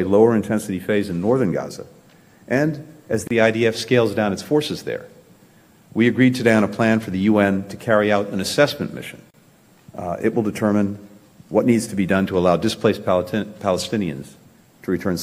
a lower intensity phase in northern Gaza, and as the IDF scales down its forces there. We agreed today on a plan for the UN to carry out an assessment mission. Uh, it will determine what needs to be done to allow displaced Palestinians to return